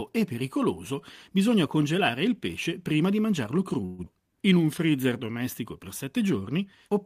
e pericoloso, bisogna congelare il pesce prima di mangiarlo crudo in un freezer domestico per 7 giorni,